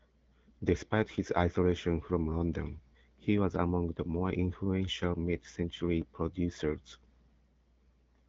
Despite his isolation from London, he was among the more influential mid-century producers.